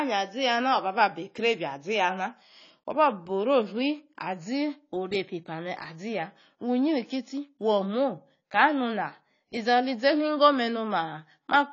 waba bo okrobia anyi aziya na. Waba orori azi ore epe-pa aziya wu nyirikitsi wormuo kana nuna? Izali ze nigonuma,ꞌ ma